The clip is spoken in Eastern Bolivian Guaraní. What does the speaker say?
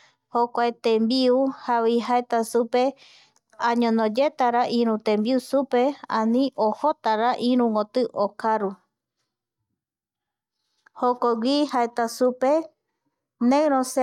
jokuae tembiu javoi jaeta supe añonoyetara iru tembiu supe ani ojotara irukoti okaru jokogui jaeta supe neiroseve